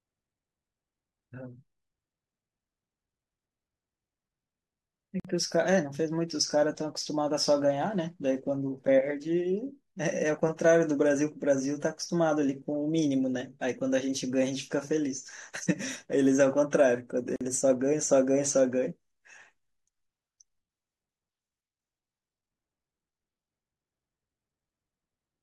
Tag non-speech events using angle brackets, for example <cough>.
É que os caras, é, não fez muito, os caras estão acostumados a só ganhar, né? Daí quando perde, é, é o contrário do Brasil, que o Brasil tá acostumado ali com o mínimo, né? Aí quando a gente ganha, a gente fica feliz. <laughs> Eles é o contrário, quando eles só ganham, só ganham, só ganham.